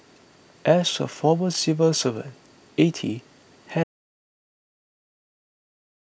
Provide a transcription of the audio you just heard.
as a former civil servant A T has